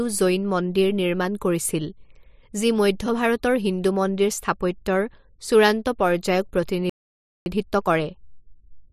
জৈন মন্দিৰ নিৰ্মাণ কৰিছিল যি মধ্য ভাৰতৰ হিন্দু মন্দিৰ স্থাপত্যৰ চূড়ান্ত পৰ্যায়ক প্ৰতিনিধিত্ব কৰে।